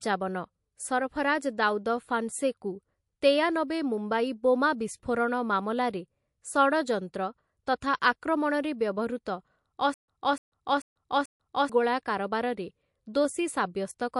ପଞ୍ଚାବନ, ସରଫରାଜ ଦାଉଦ ଫାନ୍‌ସେକୁ, ତେୟାନବେ ମୁମ୍ବାଇ ବୋମା ବିସ୍ଫୋରଣ ମାମଲାରେ, ଷଡ଼ଯନ୍ତ୍ର ତଥା ଆକ୍ରମଣରେ ବ୍ୟବହୃତ ଗୁଳିଗୋଳା କାରବାରରେ ଦୋଷୀ ସାବ୍ୟସ୍ତ